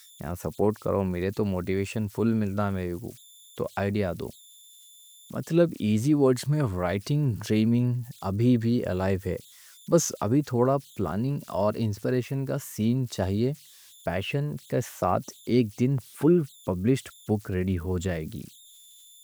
یا سپورٹ کرو، میرے تو موٹیویشن فل ملنا، میرے بھی تو آئیڈیا دو۔ مطلب ایزی ورڈز میں رائٹنگ ڈریمنگ ابھی بھی الائیو ہے؛ بس ابھی تھوڑا پلاننگ اور انسپیریشن کا سین چاہیے۔ پیشن کے ساتھ ایک دن فل پبلشڈ بُک ریڈی ہو جائے گی۔